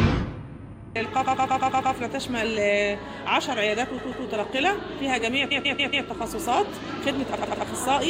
القافلة تشمل 10 عيادات متنقلة فيها جميع التخصصات خدمة أخصائي